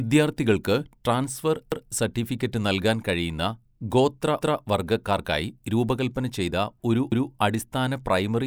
വിദ്യാർത്ഥികൾക്ക് transfer certificate നൽകാൻ കഴിയുന്ന, ഗോത്രവർഗക്കാർക്കായി രൂപകൽപ്പന ചെയ്ത ഒരു അടിസ്ഥാന പ്രൈമറി